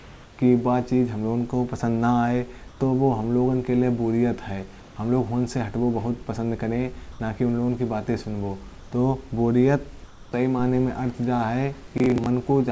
जो हमें पसंद नहीं आती। तो वो हमारे लिए बोरियत बन जाती है। हम उन लोगों से अलग होना पसंद करते हैं। इसलिए बोरियत का मतलब है मन को